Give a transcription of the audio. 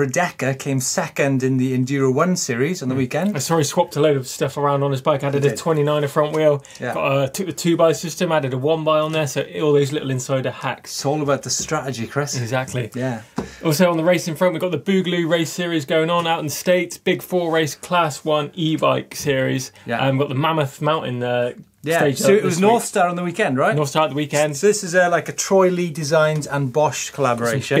Radeka came second in the Enduro 1 series on the mm. weekend. I saw he swapped a load of stuff around on his bike, added a 29er front wheel, yeah. got uh, took the 2 by system, added a 1 by on there, so all those little insider hacks. It's all about the strategy, Chris. Exactly. Yeah. Also, on the racing front, we've got the Boogaloo race series going on out in the States, Big Four race class 1 e bike series. Yeah. And um, we've got the Mammoth Mountain uh, yeah, Stage so it was North Star on the weekend, right? North Star at the weekend. So this is uh, like a Troy Lee Designs and Bosch Some collaboration.